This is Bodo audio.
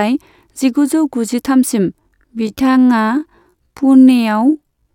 जिगुजौ गुजिथामसिम बिथाङा पुणेआव